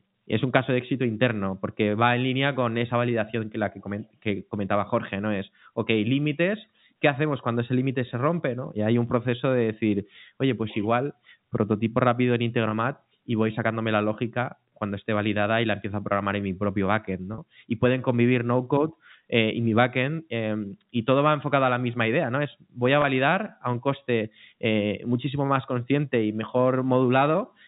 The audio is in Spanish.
es un caso de éxito interno, porque va en línea con esa validación que, la que, comentaba Jorge, ¿no? Es, ok, límites, ¿qué hacemos cuando ese límite se rompe, ¿no? Y hay un proceso de decir, oye, pues igual, prototipo rápido en Integromat y voy sacándome la lógica cuando esté validada y la empiezo a programar en mi propio backend, ¿no? Y pueden convivir no code eh, y mi backend em, y todo va enfocado a la misma idea, ¿no? Es voy a validar a un coste eh, muchísimo más consciente y mejor modulado